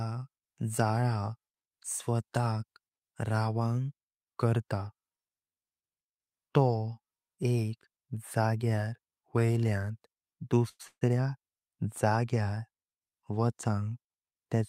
जाळा स्वातक रवांग करतात, तो एक जाग्यार वैल्यान दुसऱ्या जाग्यार वाचांग